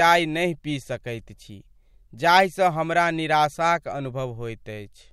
चाय नहि पी सकैत छी जाहिसँ हमरा निराशाक अनुभव होएत अछि।